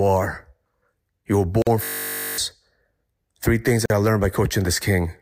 are. You were born for Three things that I learned by coaching this king.